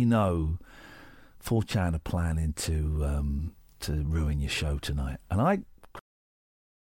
know, four chan are planning to. Um, to ruin your show tonight. And I crap